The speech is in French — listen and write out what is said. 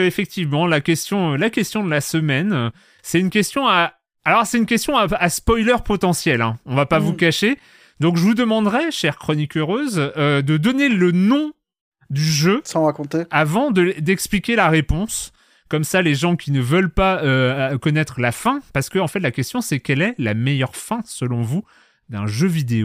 effectivement la question, euh, la question de la semaine, c'est une question à, alors c'est une question à, spoiler potentiel. Hein, on va pas vous mm. cacher. Donc je vous demanderai, chère chronique heureuse, de donner le nom du jeu sans raconter avant d'expliquer la réponse. Comme ça, les gens qui ne veulent pas connaître la fin, parce que en fait la question c'est quelle est la meilleure fin selon vous d'un jeu vidéo.